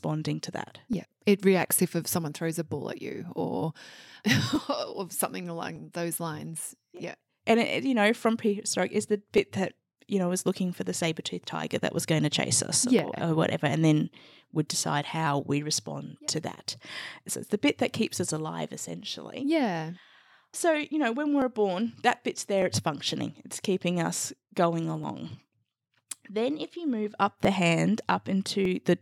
responding to that. Yeah. It reacts if, if someone throws a ball at you or, or something along those lines. Yeah. yeah. And, it, you know, from prehistoric is the bit that you know, was looking for the saber tooth tiger that was going to chase us yeah. or, or, whatever, and then would decide how we respond yep. to that. So it's the bit that keeps us alive, essentially. Yeah. So, you know, when we're born, that bit's there, it's functioning, it's keeping us going along. Then, if you move up the hand, up into the